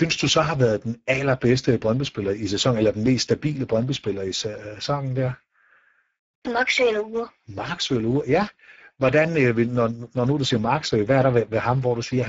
synes du så har været den allerbedste brøndbespiller i sæsonen, eller den mest stabile brøndbespiller i øh, sæsonen der? Max Ølure. Max Ure, ja. Hvordan, øh, når, når nu du siger Max, hvad er der ved, ved ham, hvor du siger, at